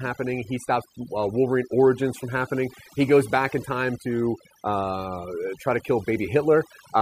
happening. He stops uh, Wolverine Origins from happening. He goes back in time to uh, try to kill Baby Hitler.